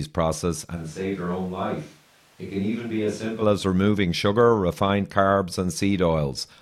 process and save your own life. It can even be as simple as removing sugar, refined carbs, and seed oils,